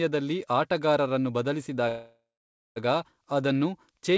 ಸಮಯದಲ್ಲಿ ಆಟಗಾರರನ್ನು ಬದಲಿಸಿದಾಗ, ಅದನ್ನು